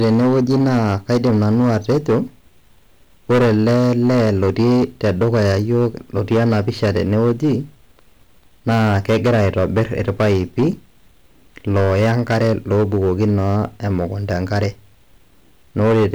tenewueji naa kaidim nanu atejo ore ele lee otii tedukuya iyiook lotii ena pisha tenewueji naa kegira aitobirr irpaipi looya enkare loobukoki naa emukunda enkare naa ore